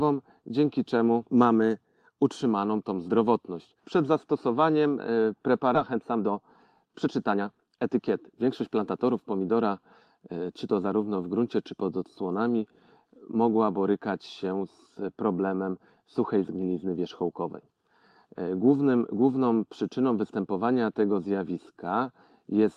dzięki czemu mamy utrzymaną tą zdrowotność. Przed zastosowaniem y, preparatu zachęcam do przeczytania etykiety. Większość plantatorów pomidora, y, czy to zarówno w gruncie, czy pod odsłonami, mogła borykać się z problemem suchej zgnilizny wierzchołkowej. Y, głównym, główną przyczyną występowania tego zjawiska jest